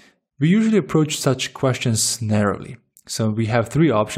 We usually approach such questions narrowly. So we have three options,